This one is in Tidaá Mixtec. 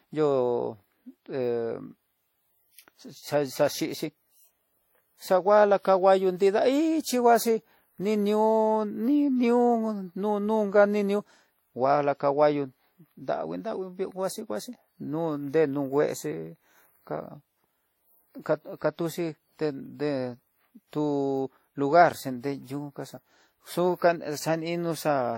yo hé xaxaxhixhi, xa ngua la naguallo nridá í chi nguaxhi ni nió ni nió nu nuka ni nió ngua nguallo, dangui dangui nguaxi nguaxi katuxhi tende tú lugarxi xen nde yú kaxa xukan kanino xa'a